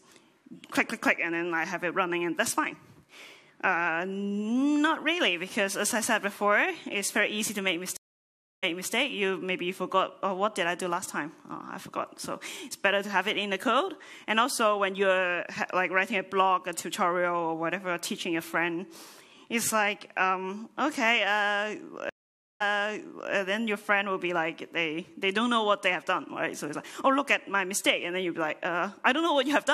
click, click, click, and then I have it running, and that's fine. Uh, not really, because as I said before, it's very easy to make mistake. You maybe you forgot, oh, what did I do last time? Oh, I forgot. So it's better to have it in the code. And also, when you're like writing a blog, a tutorial, or whatever, teaching a friend, it's like, um, okay, uh, then your friend will be like, they, they don't know what they have done, right? So it's like, oh, look at my mistake. And then you'll be like, uh, I don't know what you have